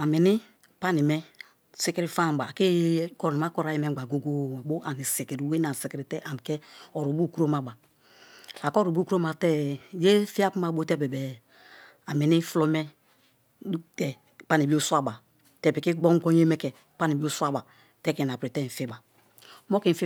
a meni panime siki famaba ake ye korinama kori ayi mi gba goye goye bo ani siki wenii ani sikirite ke orubio kuromaba a ke orubio kromate-e ye fiapuma bote-be-e a weni fulo dute ke pani bo swaba piki gbon-gbon ye me ke pani bo swaba te ke ina prite infiba. Moku i